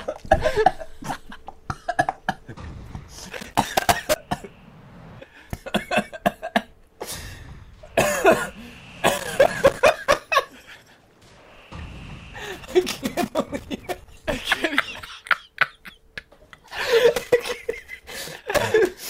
I can't believe it.